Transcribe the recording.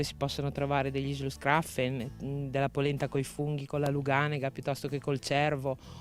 si possono trovare degli sloskraffen, mm, della polenta coi funghi, con la luganega piuttosto che col cervo,